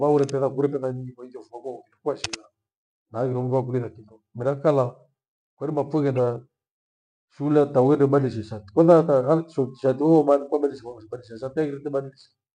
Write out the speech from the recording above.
vaure pesa kure pesa nyingi kwaikyo fughua kwau kwa shigha. Na hangire mndu wakulinga kingo mera kala kwairima pho ighenda shule ubadishe shati, kwanza hata- handu- shok- shati oh! maana shafei indebadilisha.